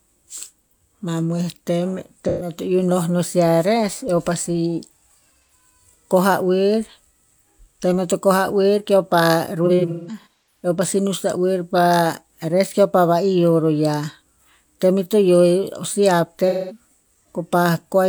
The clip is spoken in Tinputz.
Mamoeh tem, to iu noh no si a res, eo pasi, koh a uer, tem eo to koh a uer keo pa roev yiah, eo pasi nus ta uer pa res kopa va ihio ro yiah. Tem i to hio e, o si hap kopah koa